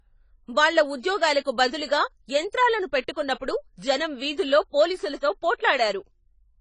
వాళ్ళ ఉద్యోగాలకు బదులుగా యంత్రాలను పెట్టుకున్నప్పుడు జనం వీధుల్లో పోలీసులతో పోట్లాడారు.